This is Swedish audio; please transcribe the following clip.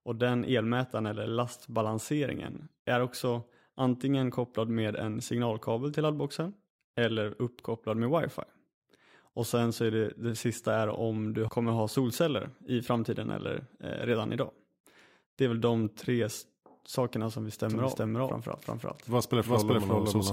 Och den elmätaren eller lastbalanseringen är också antingen kopplad med en signalkabel till laddboxen eller uppkopplad med wifi. Och sen så är det, det sista är om du kommer ha solceller i framtiden eller eh, redan idag. Det är väl de tre sakerna som vi stämmer av framförallt. allt. Vad spelar det för roll om man har solceller?